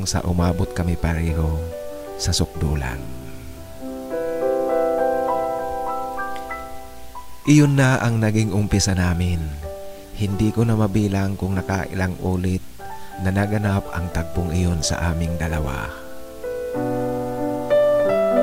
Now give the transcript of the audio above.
sa umabot kami pareho sa sukdulan. Iyon na ang naging umpisa namin. Hindi ko na mabilang kung nakailang ulit na naganap ang tagpong iyon sa aming dalawa.